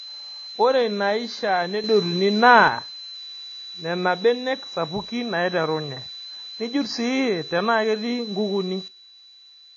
Ore inaaishaa nedotuni naa Nena benek sapuki naaiterenye, nijurr sii tenaa ketii nkukuni.